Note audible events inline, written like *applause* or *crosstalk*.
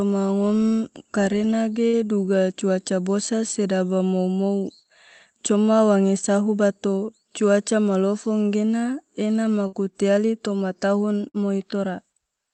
toma ngom karena ge duga cuaca bosa sedaba mou mou, coma wange sahu bato cuaca malofo nggena ena ma ku tiali toma tahun moi tora. *noise*